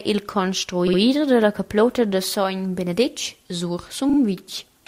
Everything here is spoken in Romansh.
il construider dalla caplutta da Sogn Benedetg sur Sumvitg.